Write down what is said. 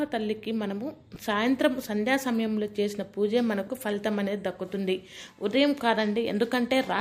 తల్లికి మనము సాయంత్రం సంధ్యా సమయంలో చేసిన పూజ మనకు ఫలితం అనేది దక్కుతుంది ఉదయం కాదండి ఎందుకంటే